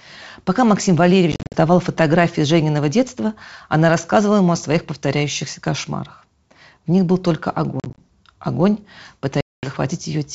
Пока Максим Валерьевич доставал фотографии Жениного детства, она рассказывала ему о своих повторяющихся кошмарах. В них был только огонь. Огонь, пытающий захватить ее